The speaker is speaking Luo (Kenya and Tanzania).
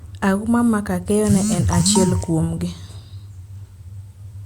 Auma Mckakeyo ne en achiel kuomgi.